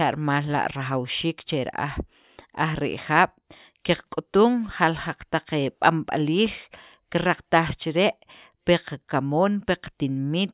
rimal la' rajawxiik che ra'aj aj rijab' qak'utun jaljaq taq he b'anb'aliil kiraqtaj chire' pi qakamoon, pi qatinimet,